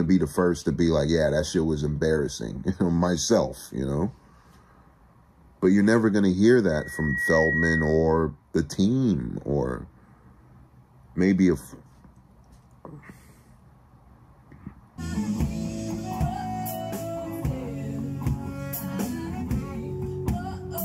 to be the first to be like, yeah, that shit was embarrassing, you know, myself, you know? But you're never going to hear that from Feldman or the team or maybe if...